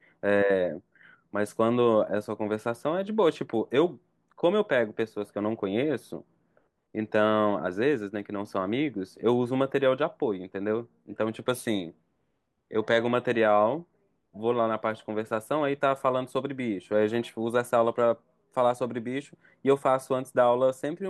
Mas quando é só conversação, é de boa. Tipo, eu, como eu pego pessoas que eu não conheço, então, às vezes, né, que não são amigos, eu uso material de apoio, entendeu? Então, tipo assim, eu pego o material, vou lá na parte de conversação, aí tá falando sobre bicho. Aí a gente usa essa aula pra falar sobre bicho, e eu faço antes da aula sempre